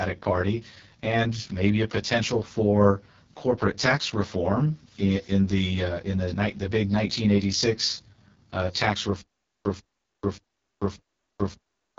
Party, and maybe a potential for corporate tax reform in, in the uh, in the, night the big 1986 uh, tax reform,